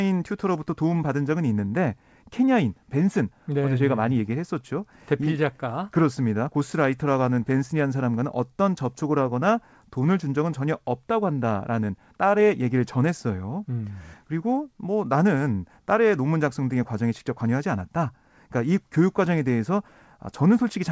튜터로부터 도움 받은 적은 있는데 케냐인 벤슨 네. 어제 저희가 많이 얘기를 했었죠. 대필 작가. 이, 그렇습니다. 고스라이터라고 하는 벤슨이한 사람과는 어떤 접촉을 하거나 돈을 준 적은 전혀 없다고 한다라는 딸의 얘기를 전했어요. 음. 그리고 뭐 나는 딸의 논문 작성 등의 과정에 직접 관여하지 않았다. 그러니까 이 교육 과정에 대해서 아, 저는 솔직히 잘